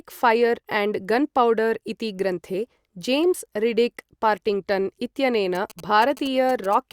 fire and gunpowder इति ग्रन्थे, James Riddick Partington इत्यनेन भारतीय राकेट्